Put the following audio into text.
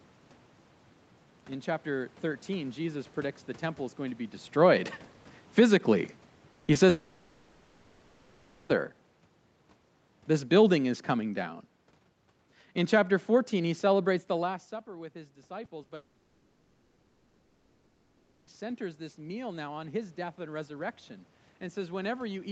In chapter 13, Jesus predicts the temple is going to be destroyed physically. He says, another. This building is coming down. In chapter 14, he celebrates the Last Supper with his disciples, but centers this meal now on his death and resurrection and says, Whenever you eat